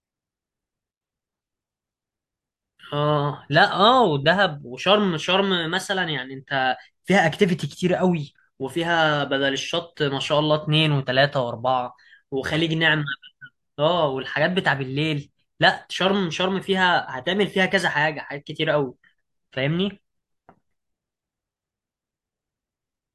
اه لا اه ودهب وشرم شرم مثلا يعني انت فيها اكتيفيتي كتير قوي وفيها بدل الشط ما شاء الله اتنين وتلاتة واربعة وخليج نعمة اه والحاجات بتاع بالليل لا شرم شرم فيها هتعمل فيها كذا حاجة حاجات كتير قوي فاهمني